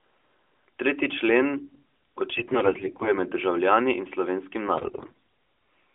Tretji člen očitno razlikuje med državljani in slovenskim narodom.